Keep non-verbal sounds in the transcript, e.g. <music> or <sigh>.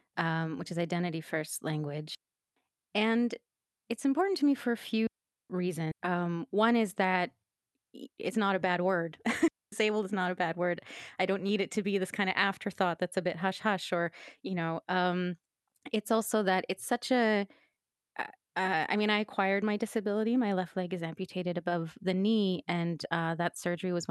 um, which is identity first language. And it's important to me for a few reasons. Um, one is that it's not a bad word. <laughs> disabled is not a bad word. I don't need it to be this kind of afterthought that's a bit hush hush or, you know, um, it's also that it's such a. Uh, uh, I mean, I acquired my disability. My left leg is amputated above the knee, and uh, that surgery was